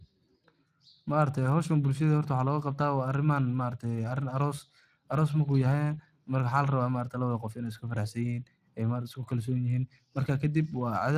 Maaragte howshan horta bulshada maxa loga qabta aroos marku yahay, marka maxa larawa labada qof iney isku farax sanyihin oo isku kalson yihin ,marka kadib horta